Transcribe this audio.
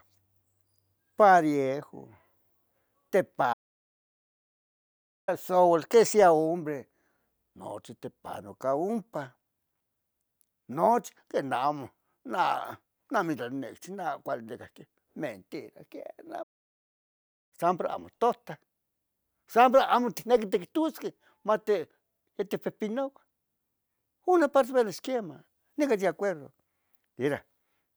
pariejo tepano soual que sea hombre nochi tipanocah ompa, nochi, quenamo. no, neh amitla nich neh cuali nicah ihquin, mentira que namo sampor ao totah, sampor amo ticniqui tictusqueh, mati, matipihpinaca, una parte bilis quiemah, nicah de acuerdo, ira,